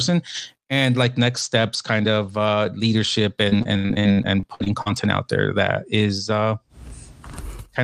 person, and like next steps, kind of uh, leadership and and and and putting content out there that is uh, kind